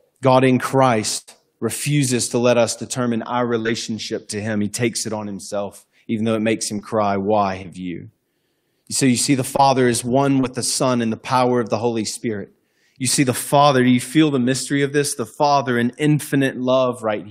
God in Christ refuses to let us determine our relationship to Him. He takes it on Himself, even though it makes Him cry, Why have you? So you see, the Father is one with the Son in the power of the Holy Spirit. You see, the Father, do you feel the mystery of this? The Father, in infinite love right